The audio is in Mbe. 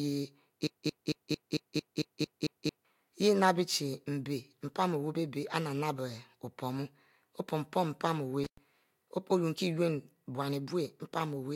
ari hey-ihieh yeh nap chie mbe mpan o'h bie bieh opom, opom-pom mpan owu, opon mie chie unn bounn ari bia mpon owu ori